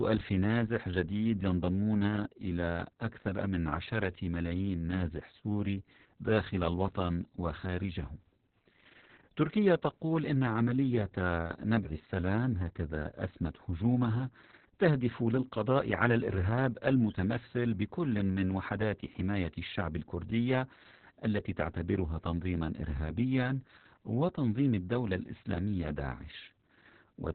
ألف نازح جديد ينضمون إلى أكثر من عشرة ملايين نازح سوري داخل الوطن وخارجه تركيا تقول إن عملية نبع السلام هكذا أسمت هجومها تهدف للقضاء على الإرهاب المتمثل بكل من وحدات حماية الشعب الكردية التي تعتبرها تنظيما إرهابيا وتنظيم الدولة الإسلامية داعش